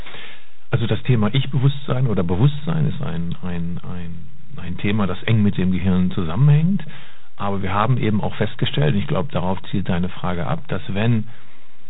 Also das Thema Ich-Bewusstsein oder Bewusstsein ist ein, ein, ein, ein Thema, das eng mit dem Gehirn zusammenhängt. Aber wir haben eben auch festgestellt, ich glaube, darauf zielt deine Frage ab, dass wenn